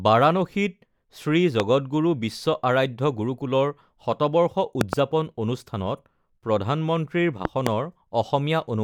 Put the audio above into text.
বাৰাণসীত শ্ৰী জগতগুৰু বিশ্বআৰাধ্য গুৰুকুলৰ শতবৰ্ষ উদযাপন অনুষ্ঠানত প্ৰধানমন্ত্ৰীৰ ভাষণৰ অসমীয়া